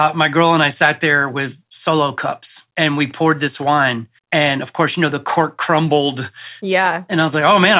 Uh, my girl and I sat there with solo cups and we poured this wine and of course, you know, the cork crumbled. Yeah. And I was like, oh man, I